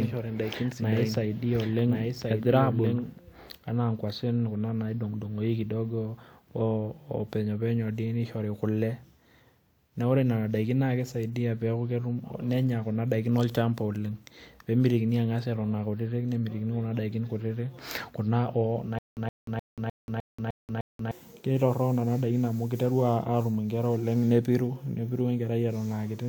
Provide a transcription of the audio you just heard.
nishori ndaiki sidain naisaidia oleng egira abulu anaa nkwashen kuna naidongdongoki kidogo oo openyopenyo dii nishori kule naa ore nena daiki naa kisaidia peeku ketum, nenya kuna daiki olchamba oleng, nemitikini angas era kutitik , nemitikini kuna daiki kuna kitorok nena daikin amu kiteru nkera atum oleng, nepiru , nepiru enkerai eton aakiti,